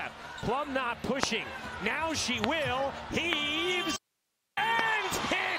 Plum not pushing. Now she will. He